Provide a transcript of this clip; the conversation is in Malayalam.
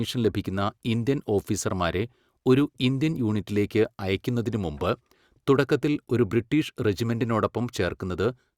കമ്മീഷൻ ലഭിക്കുന്ന ഇന്ത്യൻ ഓഫീസർമാരെ ഒരു ഇന്ത്യൻ യൂണിറ്റിലേക്ക് അയയ്ക്കുന്നതിനുമുമ്പ് തുടക്കത്തിൽ ഒരു ബ്രിട്ടീഷ് റെജിമെൻറ്റിനോടൊപ്പം ചേർക്കുന്നത്